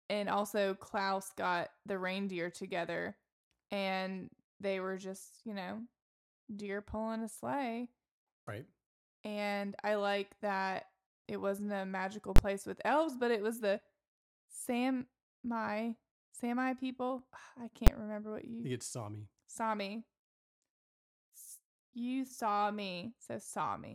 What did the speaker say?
also Klaus got the reindeer together and they were just, you know, deer pulling a sleigh. Right. And I like that it wasn't a magical place with elves, but it was the Sam my Sami people. I can't remember what you. It's Sami. Sami. You saw me, so saw me.